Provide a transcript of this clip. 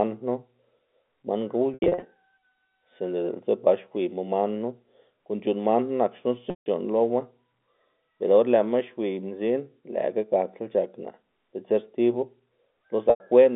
knu man gowye sinda diꞌltsa ba xiyma man knu guꞌn c̲h̲uꞌnn man knu nak xnusa xc̲h̲oꞌn loma, ber or lëꞌma xwiy mdzin lëꞌkga gatsla c̲h̲akná bitser stibu lo zak wenda